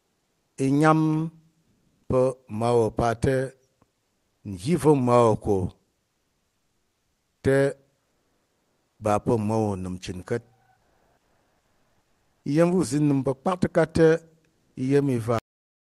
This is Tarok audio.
i nyám pa̱ mmawo pa te nzhi va̱ mmawo ko te ba pa̱ mmawo unəm chən ka̱t. Iya̱m va̱ uzi i nəm pa̱ kpakta̱kat te, iya̱m i va